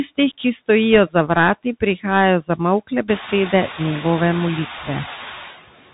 tistih, ki stojijo za vrati, prihajajo zamolkle besede njegove molitve.